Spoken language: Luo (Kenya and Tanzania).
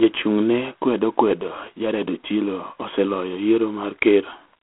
Jachung' ne kwedo kwedo Jared Ochilo oseloyo yiero mar ker